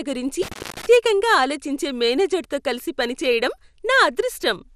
గురించి ప్రత్యేకంగా ఆలోచించే మేనేజర్తో కలిసి పని చేయడం నా అదృష్టం.